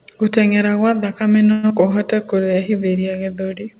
Guteng'era kwa thakame nokuhote kurehithirĩa gĩthũri